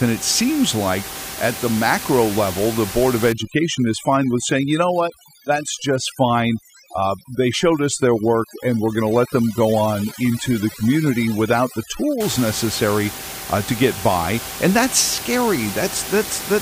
And it seems like at the macro level, the Board of Education is fine with saying, you know what, that's just fine. Uh, they showed us their work and we're going to let them go on into the community without the tools necessary uh, to get by. And that's scary. That's, that's, that's